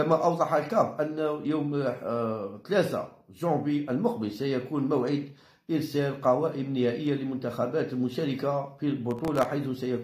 كما أوضح الكاف أن يوم 3 آه، جونفي المقبل سيكون موعد إرسال قوائم نهائية للمنتخبات المشاركة في البطولة حيث سيكون